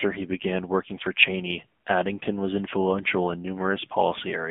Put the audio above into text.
he began working for Cheney, Addington was influential in numerous policy